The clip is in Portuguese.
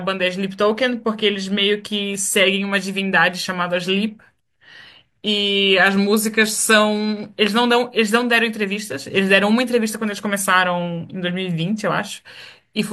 banda é Sleeptoken, porque eles meio que seguem uma divindade chamada Sleep. E as músicas são. Eles não dão, eles não deram entrevistas. Eles deram uma entrevista quando eles começaram em 2020, eu acho. E